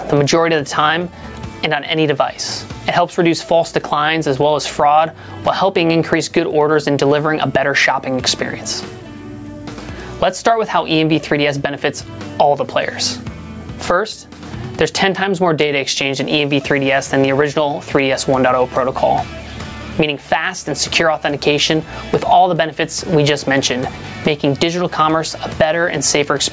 the majority of the time and on any device. It helps reduce false declines as well as fraud while helping increase good orders and delivering a better shopping experience. Let's start with how EMV 3DS benefits all the players. First, there's 10 times more data exchanged in EMV 3DS than the original 3DS 1.0 protocol, meaning fast and secure authentication with all the benefits we just mentioned, making digital commerce a better and safer